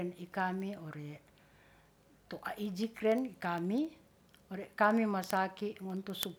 i kami ore to ka ijik ren i kami ore kami masaki ngonto